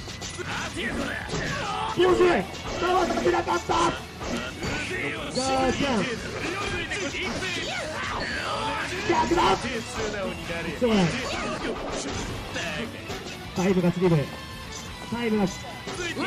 強制せなかったガーシャン逆だタイムが過ぎるタイムが望